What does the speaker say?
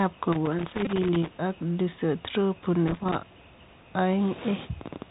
kobwansaa kelyek ak disotropu nepo eong A